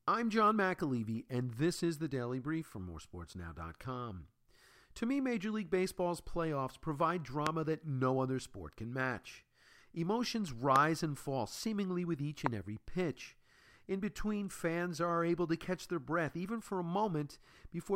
I'm John McAlevey, and this is the Daily Brief from moresportsnow.com. To me, Major League Baseball's playoffs provide drama that no other sport can match. Emotions rise and fall seemingly with each and every pitch. In between, fans are able to catch their breath even for a moment before